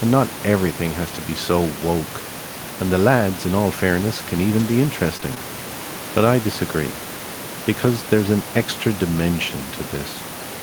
and not everything has to be so woke. And the lads, in all fairness, can even be interesting. But I disagree, because there's an extra dimension to this.